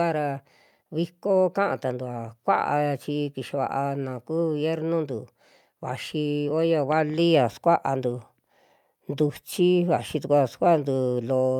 kaara viko kaa tantua kua'a chi kixa vaa na ku viernontu vaxi olla vali ya sukuantu ntuchi, vaxi tukua sukuantu loo